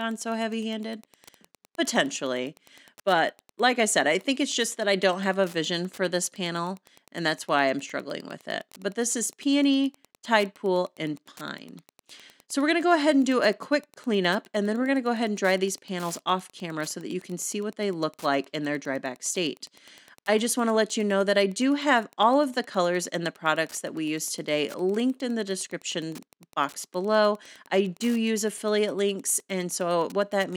gone so heavy handed? Potentially. But like I said, I think it's just that I don't have a vision for this panel and that's why I'm struggling with it. But this is peony, tide pool, and pine. So we're going to go ahead and do a quick cleanup and then we're going to go ahead and dry these panels off camera so that you can see what they look like in their dry back state. I just want to let you know that I do have all of the colors and the products that we use today linked in the description box below. I do use affiliate links, and so what that